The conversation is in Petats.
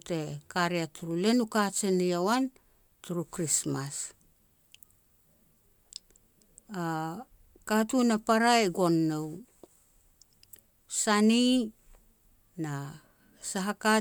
te ka ria turu len u kajien ni yowan turu Krismas. a katun a para e gon nou. Sani na sah a ka